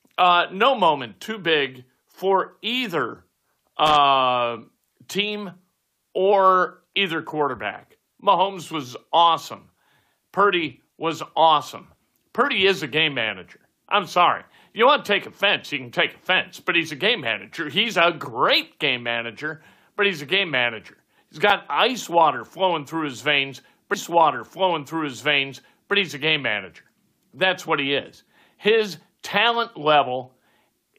Uh, no moment too big for either uh, team or either quarterback. Mahomes was awesome. Purdy was awesome. Purdy is a game manager. I'm sorry. You want to take offense, you can take offense, but he's a game manager. He's a great game manager, but he's a game manager. He's got ice water flowing through his veins, but he's a game manager. That's what he is. His talent level,